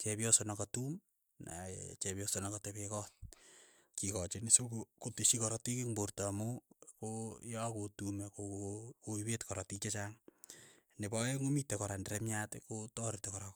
chepyoso nakatuum, naee chepyoso nakatepe koot, kikochoni soko koteshi korotik eng' porto amu ko ya kotume ko ko koipet korotik che chang, nepo aeng komite kora nderemiat kotareti kora